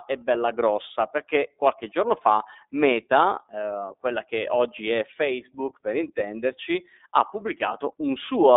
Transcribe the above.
è bella grossa perché qualche giorno fa Meta, eh, quella che oggi è Facebook per intenderci, ha pubblicato un suo